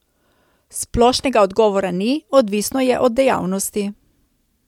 Splošnega odgovora ni, odvisno je od dejavnosti.